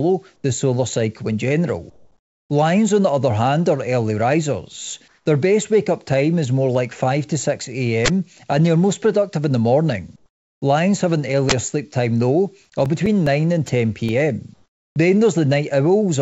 the solar cycle in general. Lions, on the other hand, are early risers. Their best wake up time is more like 5 to 6 am, and they are most productive in the morning. Lions have an earlier sleep time though, of between 9 and 10 pm. Then there's the night owls